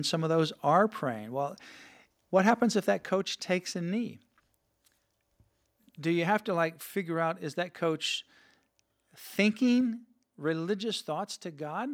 some of those are praying well what happens if that coach takes a knee do you have to like figure out is that coach thinking religious thoughts to god